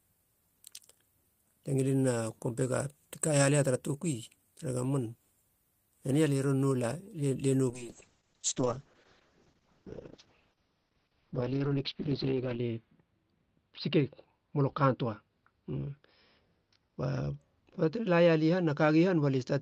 Lie ngilin kompega ti kaia lia tara toukui tara govman, eni alie ron noula, lie nougi stoa balie ron ekspirien seiega alie sikig molo kantoa ba poata ba ti kaia lie han ba lie statin